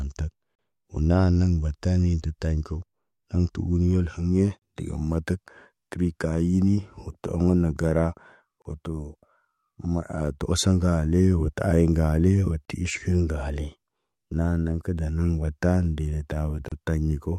tak, wun naa naŋg batan taani in te tayin ko. Aŋg tu uniyol haŋg ye, degem matak, tiɓi ka yiini, to omoŋg na gara, wo tu Umar aatu əsə ŋgaale wota ta aayi ŋgali wo ti iʃkiɲ ŋgali. Naanəŋg ki dani bataan dene tabo dok taɲi ko,